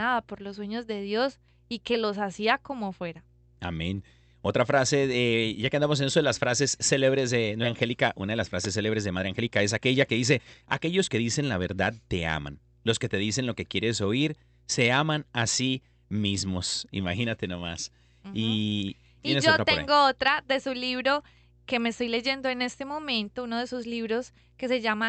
por los sueños de Dios y que los hacía como fuera. Amén. Otra frase, de, ya que andamos en eso de las frases célebres de nuestra Angélica, una de las frases célebres de Madre Angélica es aquella que dice, aquellos que dicen la verdad te aman, los que te dicen lo que quieres oír, se aman a sí mismos, imagínate nomás. Y, yo tengo otra de su libro que me estoy leyendo en este momento, uno de sus libros que se llama